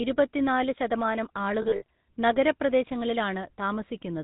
ഇരുപത്തിനാല് ശതമാനം ആളുകൾ നഗരപ്രദേശങ്ങളിലാണ് താമസിക്കുന്നത്.